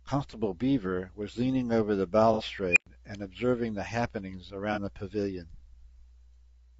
Constable Beaver was leaning over the balustrade and observing the happenings around the pavilion.